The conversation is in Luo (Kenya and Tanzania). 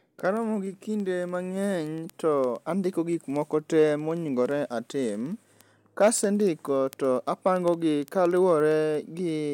Karomo gi kinde mang'eny to andiko gik moko te monengore atim. Kasendiko to apangogi kaluwore gi